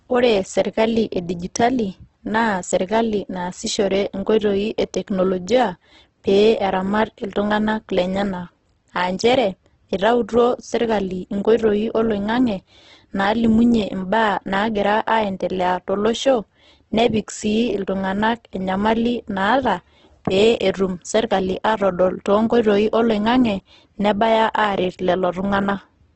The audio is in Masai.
Ore sirkali edijitali, naa sirkali naasishore enkoitoi e teknolojia ,pee eramat iltung'anak lenyanak. Ah njere, itautuo sirkali inkoitoi oloing'ang'e, nalimunye imbaa nagira aiendelea tolosho, nepik si iltung'anak enyamali naata, pe etum sirkali atodol tonkoitoii oloing'ang'e, nebaya aaret lelo tung'anak.